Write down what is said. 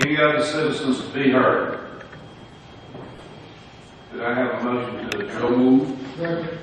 any other citizens to be heard? Could I have a motion to adjourn? move.